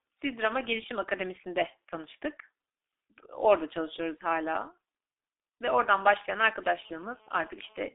Sizrama Gelişim Akademisi'nde tanıştık. Orada çalışıyoruz hala. Ve oradan başlayan arkadaşlığımız artık işte